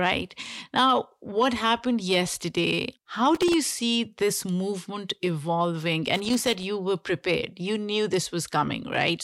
right? Now, what happened yesterday? How do you see this movement evolving? And you said you were prepared, you knew this was coming, right?